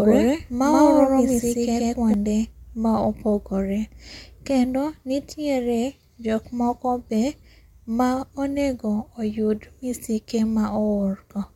opogore ma oro misike kuonde ma opogore. Kendo nitire jok moko be ma onego oyud misike ma oorgo.